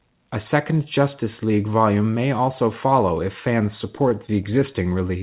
A second Justice League volume may also follow if fans support the existing release.